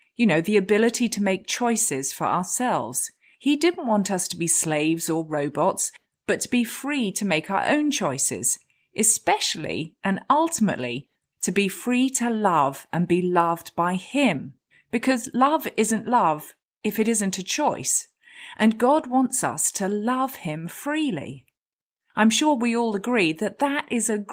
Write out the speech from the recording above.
You know, the ability to make choices for ourselves. He didn't want us to be slaves or robots, but to be free to make our own choices, especially and ultimately to be free to love and be loved by Him. Because love isn't love if it isn't a choice. And God wants us to love Him freely. I'm sure we all agree that that is a